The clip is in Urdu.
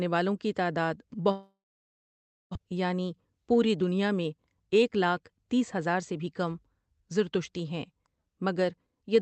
والوں کی تعداد یعنی پوری دنیا میں ایک لاکھ تیس ہزار سے بھی کم زرتشتی ہیں مگر یہ